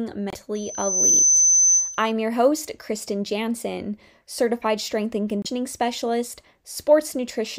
mentally elite. I'm your host, Krysten Janzen, certified strength and conditioning specialist, sports nutritionist,